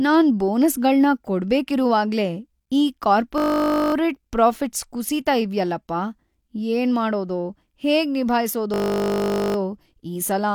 ನಾನ್‌ ಬೋನಸ್ಗಳ್ನ ಕೊಡ್ಬೇಕಿರುವಾಗ್ಲೇ ಈ ಕಾರ್ಪೊರೇಟ್ ಪ್ರಾಫಿಟ್ಸ್‌ ಕುಸೀತಾ ಇವ್ಯಲ್ಲಪ್ಪ, ಏನ್ಮಾಡೋದೋ, ಹೇಗ್‌ ನಿಭಾಯ್ಸೋದೋ ಈಸಲ